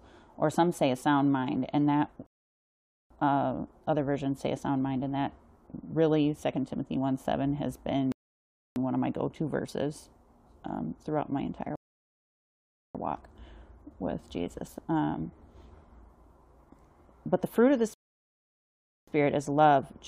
or some say a sound mind, and that uh, other versions say a sound mind, and that really Second Timothy 1 7 has been one of my go to verses um, throughout my entire walk with Jesus. Um, but the fruit of the Spirit is love,